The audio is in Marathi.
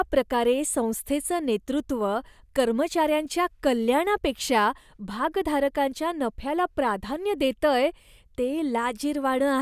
ज्याप्रकारे संस्थेचं नेतृत्व कर्मचाऱ्यांच्या कल्याणापेक्षा भागधारकांच्या नफ्याला प्राधान्य देतंय, ते लाजिरवाणं